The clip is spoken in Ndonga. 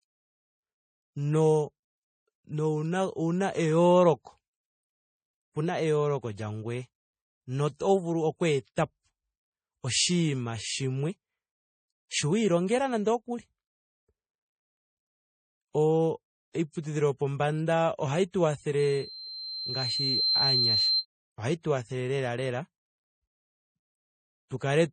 no- nowuna eyooloko. opena eyoooloko lyangoye. Na oto vulu oku etapo oshinima shimwe shi wa ilongela nando ookuli. O iiputudhiilo yopombanda ohayi tu wathele ngaashi aanyasha. Ohayi tu wathele lela lela t kale